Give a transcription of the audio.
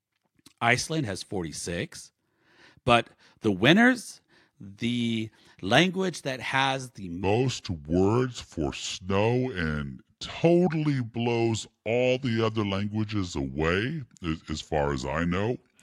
Iceland has 46, but the winners the language that has the most words for snow and totally blows all the other languages away, as far as I know,